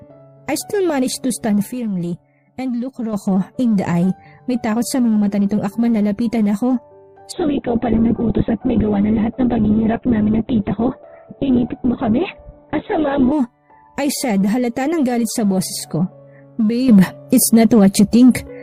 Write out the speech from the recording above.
I still managed to stand firmly and look Rocco in the eye. May takot sa mga mata nitong akman lalapitan ako. So ikaw pala nag-utos at may gawa ng lahat ng paghihirap namin ng tita ko? Inipit mo kami? Asama mo! I said halata ng galit sa boses ko. Babe, It's not what you think.